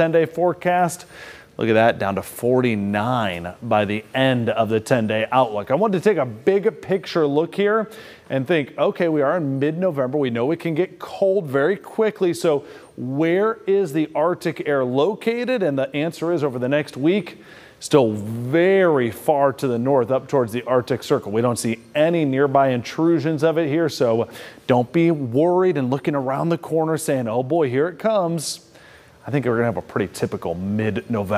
10 day forecast Look at that, down to 49 by the end of the 10-day outlook. I wanted to take a big picture look here and think, okay, we are in mid-November. We know it can get cold very quickly. So where is the Arctic air located? And the answer is over the next week, still very far to the north up towards the Arctic Circle. We don't see any nearby intrusions of it here, so don't be worried and looking around the corner saying, oh boy, here it comes. I think we're going to have a pretty typical mid-November